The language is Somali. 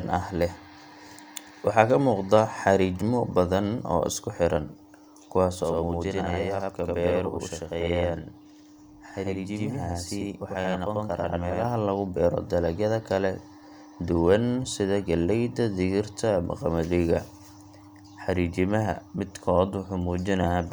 ah leh. Waxa ka muuqda xariijimo badan oo isku xidhan, kuwaas oo muujinaya habka beeruhu u shaqeeyaan. Xariijimahaasi waxay noqon karaan meelaha lagu beero dalagyada kala duwan sida galleyda, digirta, ama qamadiga. Xariijimaha midkood wuxuu muujinayaa